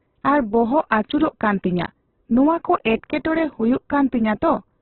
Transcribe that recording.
ᱟᱨ ᱵᱚᱦᱚᱜ ᱟᱹᱪᱩᱨᱚᱜ ᱠᱟᱱ ᱛᱤᱧᱟᱹ᱾ ᱱᱚᱣᱟ ᱠᱚ ᱮᱴᱠᱮᱴᱚᱲᱮ ᱦᱩᱭᱩᱜ ᱠᱟᱱ ᱛᱤᱧᱟᱹ ᱛᱚ᱾